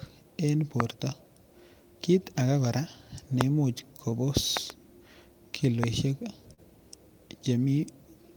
en borto. Kit age kora neimuch kobos kiloisiek chemi